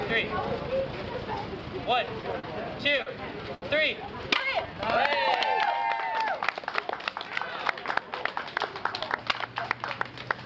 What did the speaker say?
three. One, two, three.